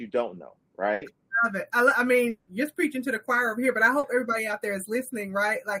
you don't know right love it I, I mean you're preaching to the choir over here but i hope everybody out there is listening right like